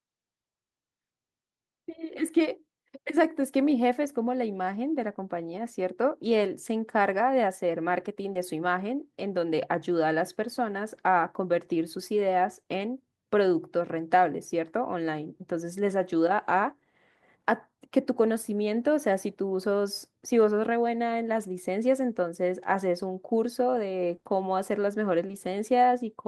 Sí, es que, exacto, es que mi jefe es como la imagen de la compañía, ¿cierto? Y él se encarga de hacer marketing de su imagen, en donde ayuda a las personas a convertir sus ideas en productos rentables, ¿cierto? Online. Entonces les ayuda a, a que tu conocimiento, o sea, si tú sos, si vos sos re buena en las licencias, entonces haces un curso de cómo hacer las mejores licencias y